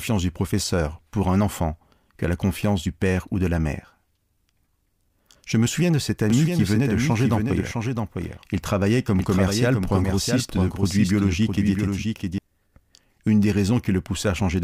confiance du professeur pour un enfant que la confiance du père ou de la mère. Je me souviens de cet ami qui venait de changer d'employeur. Il travaillait comme commercial pour un grossiste de produits biologiques et diététiques. Une des raisons qui le poussa à changer de